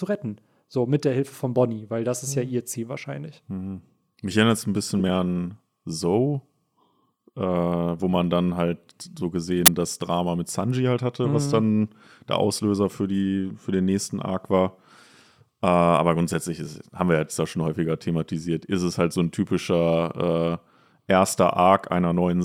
retten. So mit der Hilfe von Bonnie, weil das ist mhm. ja ihr Ziel wahrscheinlich. Mhm. Mich erinnert es ein bisschen mehr an So, äh, wo man dann halt so gesehen das Drama mit Sanji halt hatte, mhm. was dann der Auslöser für, die, für den nächsten Arc war. Äh, aber grundsätzlich ist, haben wir jetzt da schon häufiger thematisiert, ist es halt so ein typischer äh, erster Arc einer neuen